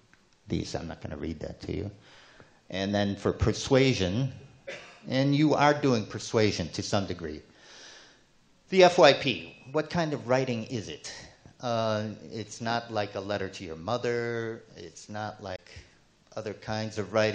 These, I'm not going to read that to you. And then for persuasion, and you are doing persuasion to some degree. The FYP, what kind of writing is it? Uh, it's not like a letter to your mother. It's not like other kinds of